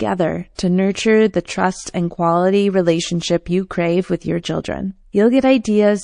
together to nurture the trust and quality relationship you crave with your children. You'll get ideas